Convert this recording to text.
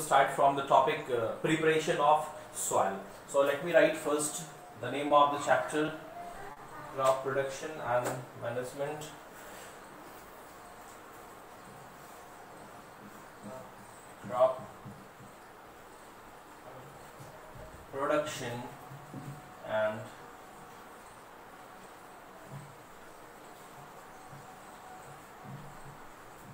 start from the topic uh, preparation of soil so let me write first the name of the chapter crop production and management crop production and